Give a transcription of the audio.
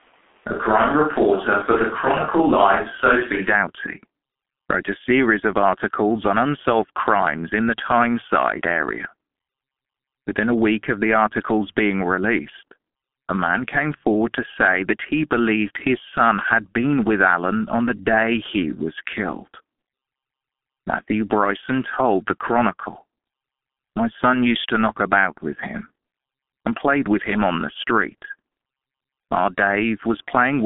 a crime reporter for the Chronicle Live, Sophie Doughty, wrote a series of articles on unsolved crimes in the Tyneside area. Within a week of the articles being released, a man came forward to say that he believed his son had been with Allan on the day he was killed. Matthew Bryson told the Chronicle, My son used to knock about with him and played with him on the street. Our Dave was playing